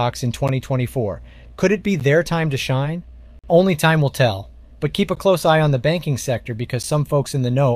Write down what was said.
stocks in 2024. Could it be their time to shine? Only time will tell. But keep a close eye on the banking sector because some folks in the know